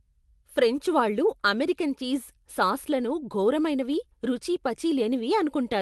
French వాళ్ళు American cheese, సాస్లను ఘోరమైనవి, రుచి పచి లేనివి అనుకుంటారు.